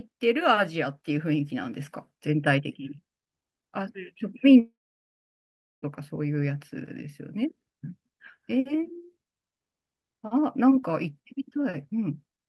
ってるアジアっていう雰囲気なんですか全体的に。あ、そういう植民とかそういうやつですよね。えー、あ、なんか行ってみたい。うん。